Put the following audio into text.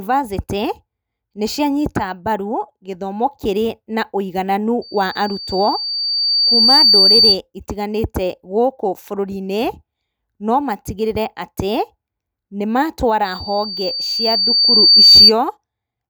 Yunivasĩtĩ nĩ cianyita mbaru gĩthomo kĩrĩ na ũigananu wa arutwo, kuuma ndũrĩrĩ itiganĩte gũkũ bũrũri-inĩ, no matigĩrĩre atĩ nĩ matwara honge cia thukuru icio